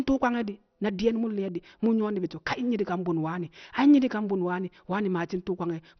ntu̱ kwa̱nge̱ a̱i̱ nyi̱ di̱ka̱ng bu̱n wa̱ne̱, wa̱ne̱ ma̱chi̱m tu̱u̱ kwa̱ngye̱